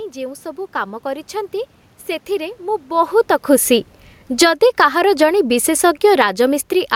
ଯେଉଁ ସବୁ କାମ କରିଛନ୍ତି, ସେଥିରେ ମୁଁ ବହୁତ ଖୁସି। ଯଦି କାହାର ଜଣେ ବିଶେଷଜ୍ଞ ରାଜମିସ୍ତ୍ରୀ